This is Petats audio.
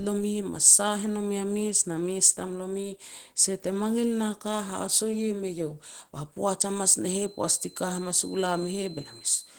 lomi, mi mas sah e no mi a mes na mes tamlomi. Se te mangil na ka, haso iam eiou." Ba poaj hamas ne heh, poaj ti ka hamas u lam e heh be lam e